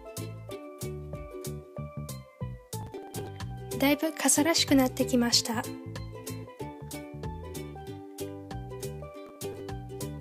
だいぶ傘らしくなってきました